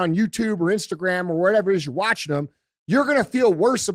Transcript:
on YouTube or Instagram or whatever it is you're watching them, you're going to feel worse